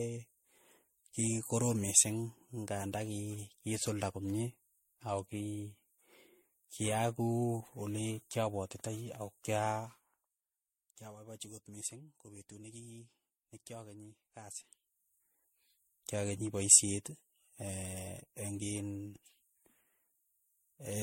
kikorom mising ng'anda kiilsulda komie ako ki kiaak ku ole kyapwotitai akokya kyapaipachi kot mising ko petut nekii ne kyakenyi kasi, kyakenyi paishet eng' in